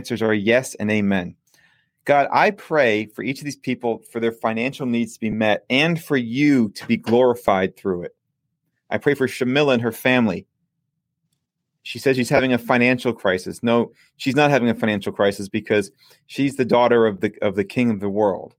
answers are yes and amen. God, I pray for each of these people for their financial needs to be met and for you to be glorified through it. I pray for Shamila and her family she says she's having a financial crisis. No, she's not having a financial crisis because she's the daughter of the of the king of the world,